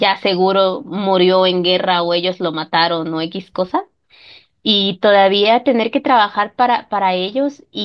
ya seguro murió en guerra o ellos lo mataron o X cosa, y todavía tener que trabajar para, para ellos y